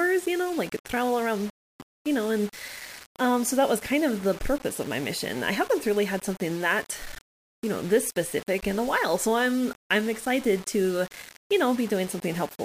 you know, like travel around, you know, and um, so that was kind of the purpose of my mission. I haven't really had something that you know this specific in a while, so I'm I'm excited to you know be doing something helpful